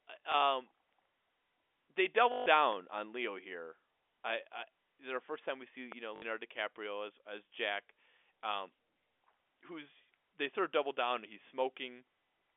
Um. They double down on Leo here. I. I it's our first time we see you know Leonardo DiCaprio as as Jack, um, who's they sort of double down. He's smoking,